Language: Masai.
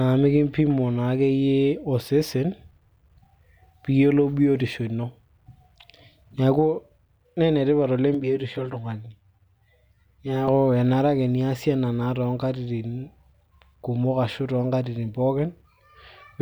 naa mikimpimo naa akeyie osesen piiyiolou biotisho ino niaku nee enetipat oleng biotisho oltung'ani niaku enare ake niasi ena naa toonkatitin kumok ashu toonkatitin pookin